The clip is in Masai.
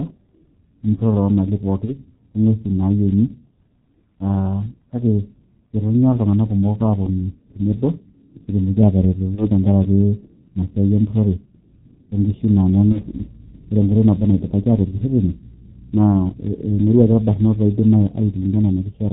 we mpurore oo mali pookin, ong'uesi naayieng'i, kake etonyuaa iltung'anak kumok aapuonu tenebo pee etumoki aataretoto tenkaraki, ina siai empurore oo nkishu naanya ing'uesin. ore enkoitoi nabo naidipaki aatipikie ireteni naa ing'oruaki irbanot oidim aatorip